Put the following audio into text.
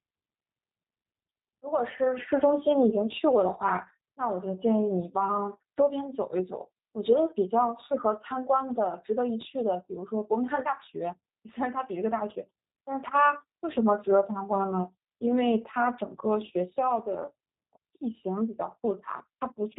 如果是市中心你已经去过的话，那我就建议你往周边走一走。我觉得比较适合参观的、值得一去的，比如说伯明翰大学，虽然它只是个大学，但是它为什么值得参观呢？因为它整个学校的地形比较复杂，它不是